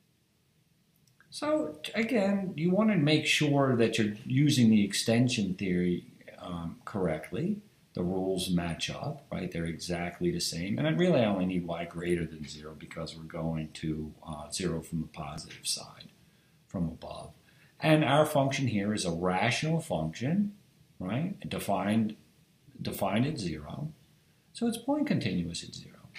So again, you want to make sure that you're using the extension theorem um, correctly. The rules match up, right? They're exactly the same. And I really, I only need y greater than zero because we're going to uh, zero from the positive side, from above. And our function here is a rational function, right? Defined, defined at zero. So it's point continuous at zero,